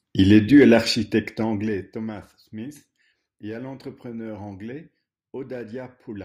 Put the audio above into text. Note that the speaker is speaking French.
Il est dû à l'architecte anglais Thomas Smith et à l'entrepreneur anglais Odadhia Pulham.